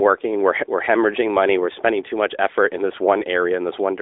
working. We're we're hemorrhaging money. We're spending too much effort in this one area in this one